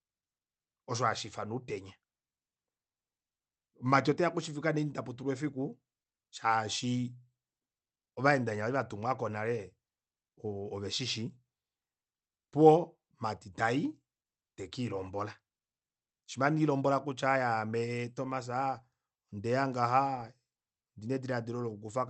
osho hashuufanwa outenya omumati oteya okushiivika naini taputulwa efiku shaashi ovaenda venya vali vatumwako nale oo oveshishi opuwo omumati tai tekelilombola shima nee elilombola tati aame tomas ondeya ngaha ondina edilaadilo lokukufa